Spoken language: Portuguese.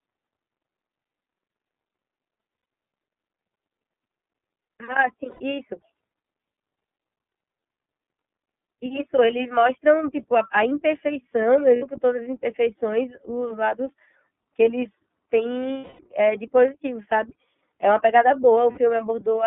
Ah, sim, isso. Isso, eles mostram, tipo, a, a imperfeição, mesmo que todas as imperfeições, os lados que eles têm é, de positivo, sabe? É uma pegada boa. O filme abordou